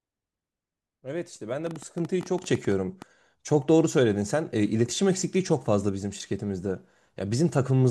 Evet işte ben de bu sıkıntıyı çok çekiyorum. Çok doğru söyledin sen. E, iletişim eksikliği çok fazla bizim şirketimizde. Ya bizim takımımızda